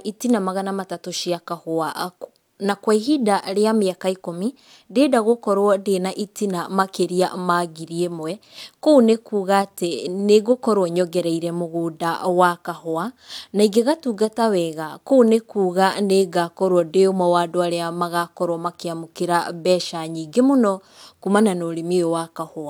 itina magana matatũ cia kahũa. Na kwa ihinda rĩa mĩaka ikumi ndĩrenda gũkorwo ndĩna itina makĩria ma ngiri ĩmwe, kũu nĩ kuuga atĩ nĩ ngũkorwo nyongereire mũgũnda wa kahũa, na ingĩgatungata wega, kũu nĩ kuga nĩ ngakorwo ndĩ ũmwe wa andũ arĩa magakorwo makĩamũkĩra mbeca nyingĩ mũno kumana na ũrĩmi ũyũ wa kahũa.